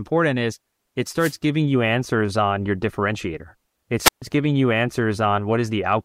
important is it starts giving you answers on your differentiator. It starts giving you answers on what is the outcome